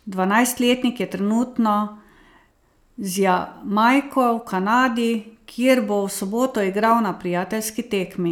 Dvajsetletnik je trenutno z Jamajko v Kanadi, kjer bo v soboto igral na prijateljski tekmi.